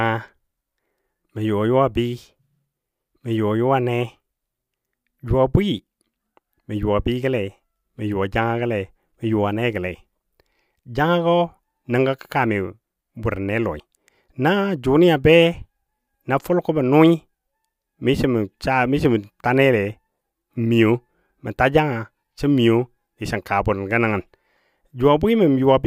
janga mə yuwa yuwa bi mə yuwa yuwa ne jʊ a bwɨ mə yuwa bɨgole mə yuwa negɔle, janga gɔ nəngɔ gə kami burun ne lɔi na jʊnɨ abe na fulkubɔ nʊi miso mə sa miso ta nele miyo məta janga sən miyo sən burungɔ nəngən jʊ a bwɨ mə yuwa